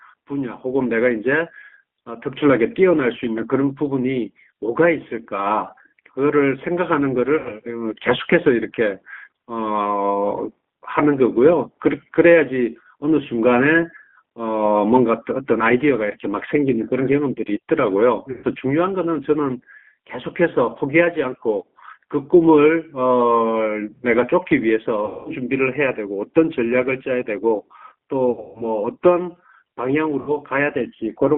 분야 혹은 내가 이제 특출나게 뛰어날 수 있는 그런 부분이 뭐가 있을까? 그거를 생각하는 거를 어, 계속해서 이렇게 어, 하는 거고요. 그, 그래야지 어느 순간에 어, 뭔가 어떤 어떤 아이디어가 이렇게 막 생기는 그런 경험들이 있더라고요. 그래서 중요한 거는 저는 계속해서 포기하지 않고 그 꿈을 어, 내가 쫓기 위해서 준비를 해야 되고 어떤 전략을 짜야 되고 또 뭐 어떤 방향으로 가야 될지 그런